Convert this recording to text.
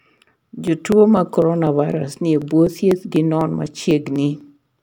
Jotuo mag Coronavirus ni e bwo thieth gi non machiegni .